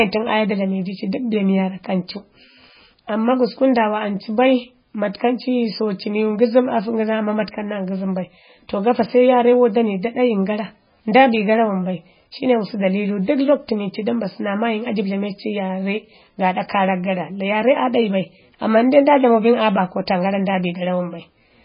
tən aya da dlame di ci dək be mi waarra kancu. Amma gusku ndaawa ancu bai matkam ci so ci miwu ngəzəm a fək ngəzəm amman matkam naa ngəzəm bai, to gafa se yarre wau dani da ɗayin gara, nda bi gara wambai, shine gusku dalilu dək lakwtu mi ci da mbasu naa maayim a jib dlame ci yaarre gaaɗa kaarak gara. Yaaru aa ɗayi bai amman in dai nda dlamo bin aa baakotan gara nda bi gara wam bai